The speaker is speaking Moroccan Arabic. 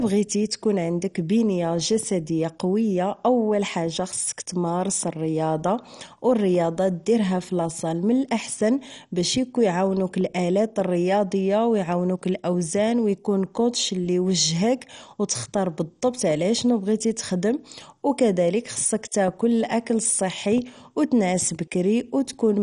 بغيتي تكون عندك بنية جسدية قوية اول حاجة خصك تمارس الرياضة و الرياضة ديرها فالاصال من الاحسن باش اعونوك الالات الرياضية و عاونوك الاوزان وكون كوتش اللي يوجهك و تختار بالضبط على ياش بغيتي تخدم و كذالك خصك تاكل الأكل الصحي و تنعس بكري و تكون